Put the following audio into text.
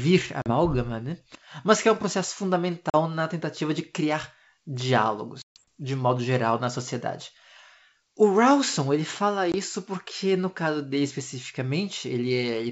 amálgama, né? Mas que é um processo fundamental na tentativa de criar diálogos, de modo geral, na sociedade. O Rawson, ele fala isso porque, no caso dele especificamente, ele, é, ele